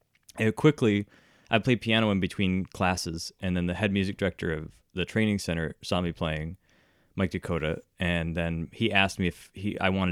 And quickly, I played piano in between classes. And then the head music director of the training center saw me playing, Mike Dakota. And then he asked me if he I wanted